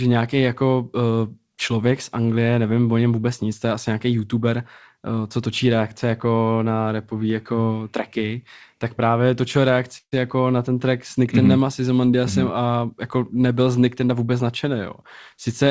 že nějaký jako eh, člověk z Anglie, nevím o něm vůbec nic, to je asi nějaký youtuber, eh, co točí reakce jako na repový jako mhm. tracky, tak právě točil reakci jako na ten track s Nick mm-hmm. a Sizomandiasem mm-hmm. a jako nebyl z Tenda vůbec nadšený, jo. Sice